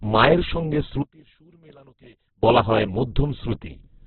মা এর সঙ্গে শ্রুতির সুর মেলানোকে বলা হয় মধ্যম শ্রুতি।